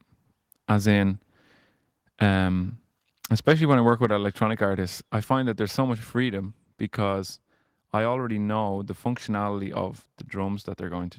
as in um, especially when I work with electronic artists I find that there's so much freedom because I already know the functionality of the drums that they're going to